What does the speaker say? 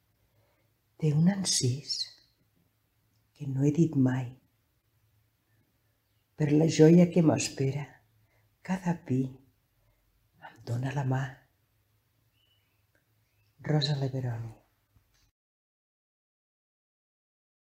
té un encís que no he dit mai. Per la joia que m'espera, cada pi em dóna la mà. Rosa Leveroni.